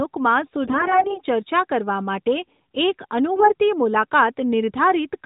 વર્તણૂકમાં સુધારાની ચર્ચા કરવા માટે એક અનુવર્તી મુલાકાત નિર્ધારિત